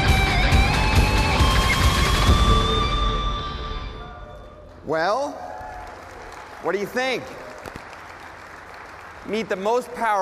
Well, what do you think? Meet the most